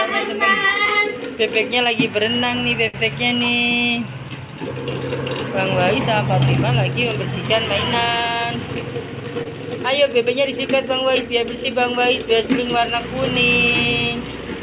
teman bebeknya lagi berenang nih bebeknya nih Bang Wai sama Fatima lagi membersihkan mainan ayo bebeknya disikat Bang Wai biar bersih Bang Wai biar jeling warna kuning